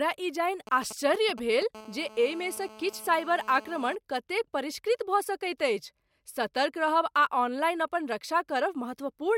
ई जानि आश्चर्य भेल जे एहिमेसँ किछु साइबर आक्रमण कतेक परिष्कृत भऽ सकैत अछि। सतर्क रहब आ ऑनलाइन अपन रक्षा करब महत्वपूर्ण